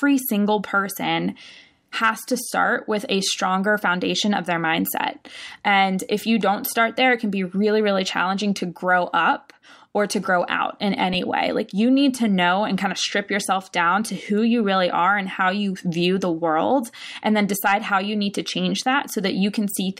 single person has to start with a stronger foundation of their mindset. And if you don't start there, it can be really, really challenging to grow up or to grow out in any way. Like you need to know and kind of strip yourself down to who you really are and how you view the world, and then decide how you need to change that so that you can see